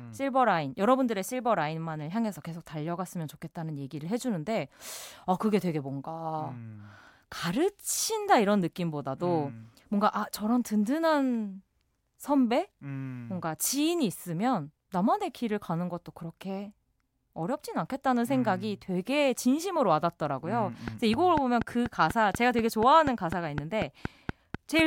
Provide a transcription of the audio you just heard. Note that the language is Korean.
음. 실버 라인 여러분들의 실버 라인만을 향해서 계속 달려갔으면 좋겠다는 얘기를 해주는데 어 그게 되게 뭔가 음. 가르친다 이런 느낌보다도 음. 뭔가 아 저런 든든한 선배 음. 뭔가 지인이 있으면 나만의 길을 가는 것도 그렇게 어렵진 않겠다는 음. 생각이 되게 진심으로 와닿더라고요. 음, 그래 이걸 보면 그 가사 제가 되게 좋아하는 가사가 있는데 제일